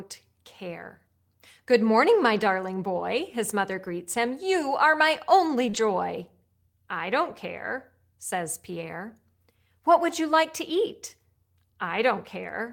care. Good morning, my darling boy, his mother greets him. You are my only joy. I don't care, says Pierre. What would you like to eat? I don't care.